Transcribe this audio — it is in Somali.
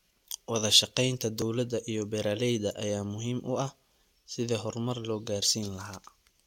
Wadashaqeynta dowladda iyo beeraleyda ayaa muhiim u ah sidii horumar loo gaarsiin lahaa.